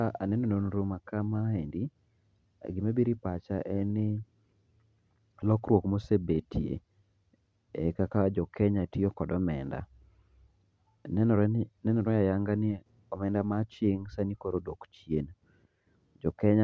aneno nonro ma kamae to gima biro e pacha en ni lokruok mosebetie kaka jo Kenya tiyo kod omenda. Nenore ayanga ni omenda ma aching' sani koro odok chien. Jo Kenya